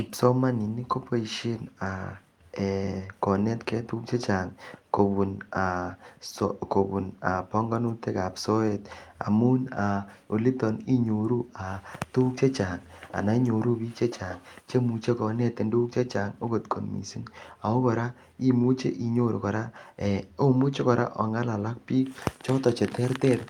Kipsomaninik koboisien ee konetke tuguk che chang kobun aa panganganutik ab soet amun olito inyoru tugukche chang ananbiik che chang che muchi konetin tuguk che chang okot kot mising ago kora imuche inyoru kora, omuche kora ongalal ak biik choton che terter